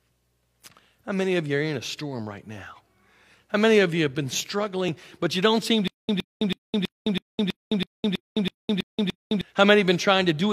How many of you are in a storm right now? How many of you have been struggling, but you don't seem to How many have been trying to do